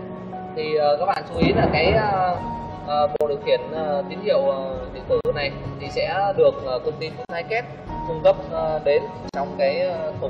thì các bạn chú ý là cái bộ điều khiển tín hiệu điện tử này thì sẽ được công ty Phun Thái Kết cung cấp đến trong cái thùng